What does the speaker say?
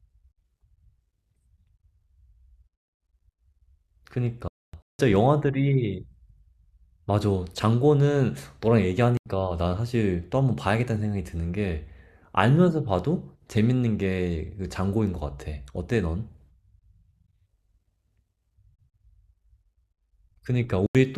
그니까 영화들이 맞아. 장고는 너랑 얘기하니까 나 사실 또 한번 봐야겠다는 생각이 드는 게 알면서 봐도 재밌는 게그 장고인 것 같아. 어때 넌? 그니까 우리